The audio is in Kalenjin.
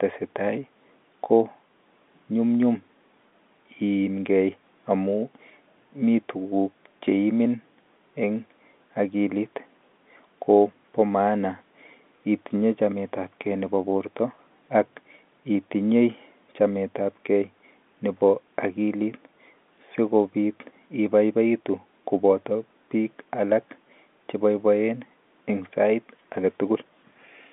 netesetai ko nyum nyum iimkei amu Mii tukuk cheimin eng akilit ko po maana itinye chamet ap kee nepo borto ak itinye chamet apkee nepo akilit sikopit ipaipaitu kopoto piik alak chepoipoen en sait aketukul